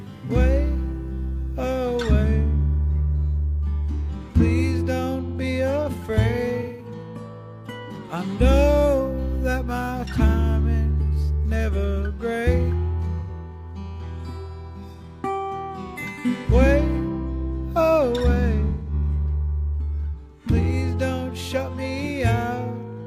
I know that my timing's never great. Wait, oh wait, please don't shut me out.